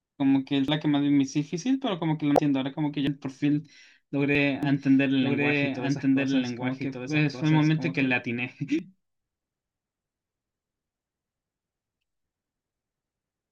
Como que la que más me hizo difícil, pero como que la entiendo. Ahora como que ya por fin logré entender el lenguaje y todas esas cosas. Como que pues, fue el momento que le atiné.